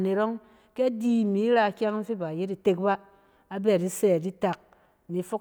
net ↄng kɛ imi ra ikyɛng ↄng fɛ ba iyet itek ba, abɛ disɛ adi tak. Imi fok